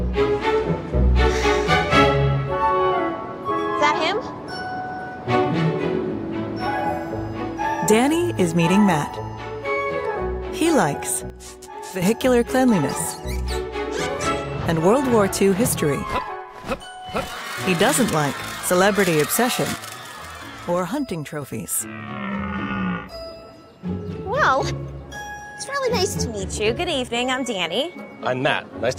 Is that him? Danny is meeting Matt. He likes vehicular cleanliness and World War II history. He doesn't like celebrity obsession or hunting trophies. Well, it's really nice to meet you. Good evening, I'm Danny. I'm Matt. Nice